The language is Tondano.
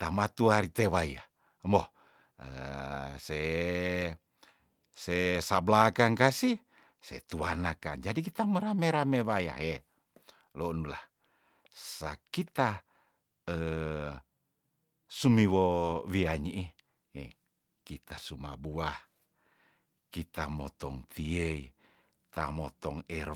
matuari tewaya emoh se se sabla kang kasih setuanakan jadi kita merame rame waya heh lonula sakita sumiwo wia nyiih heh kita suma buah, kita motong fiey ta motong rw